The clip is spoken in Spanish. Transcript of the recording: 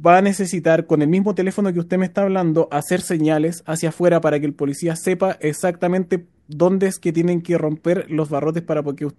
a necesitar, con el mismo teléfono que usted me está hablando, hacer señales hacia afuera para que el policía sepa exactamente dónde es que tienen que romper los barrotes para que usted